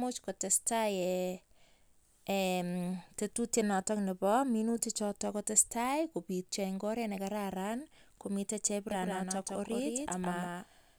kotestai en tetutyet nto nebo minutik choto kotestai kobityo en ngoret ne kararan komiten chebiranoto orit ama